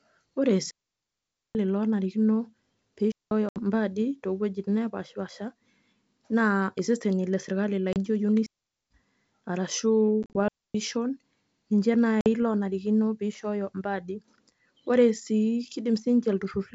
Ore lonarikino pishooyo impaadi towuejiting nepashipaasha, naa iseseni le sirkali laijo Unicef, arashu World Vision, ninche nai lonarikino pishooyo mpaadi. Ore si kidim sinche ilturrurri